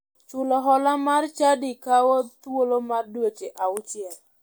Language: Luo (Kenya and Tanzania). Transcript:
Chulo hola mar chadi kawo thuolo mar dweche auchiel